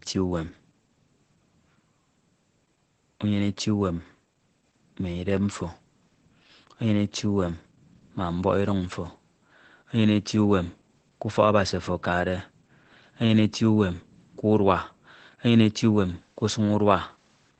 eti uwem, unyene eti uwem ma Idem mfo, enyene eti uwem ma mbọhọ Iduñ mfo, enyene eti uwem k’utọk Abasi afo akade, enyene eti uwem k’urua, enyene eti uwem k’usuñ urua.